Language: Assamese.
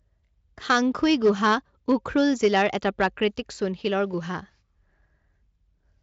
খাংখুই গুহা উখ্ৰুল জিলাৰ এটা প্ৰাকৃতিক চূণশিলৰ গুহা।